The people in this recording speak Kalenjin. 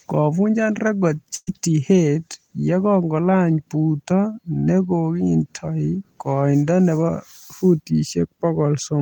Kovunjan record JT Head yekongolany puto nekotindoi koindo nebo futishek bokol